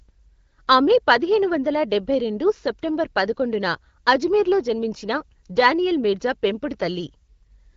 ఆమె పదిహేను వందల డబ్బై రెండు సెప్టెంబర్ పదకొండున అజ్మీర్లో జన్మించిన డానియల్ మీర్జా పెంపుడు తల్లి.